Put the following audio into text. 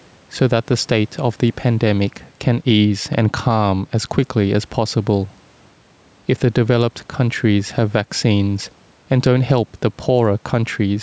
so that the state of the pandemic can ease and calm as quickly as possible. If the developed countries have vaccines and don't help the poorer countries